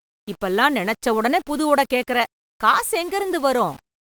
இப்ப எல்லாம் நினச்ச ஒடனே புது ஒட கேக்குற, காசு எங்க இருந்து வரும்?